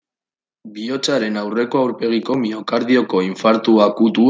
Bihotzaren aurreko aurpegiko miokardioko infartu akutua